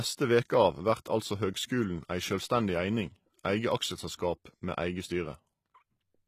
neste veke av vert altså høgskulen ei sjølvstendig eining, eit eige aksjeselskap med eige styre.